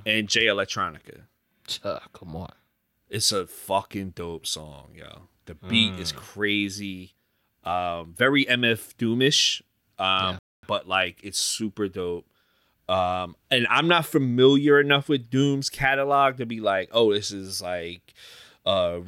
and Jay Electronica. Uh, come on. It's a fucking dope song, yo. The beat mm. is crazy. Um, very MF Doomish, um, yeah. but like it's super dope. Um, and I'm not familiar enough with Doom's catalog to be like, oh, this is like uh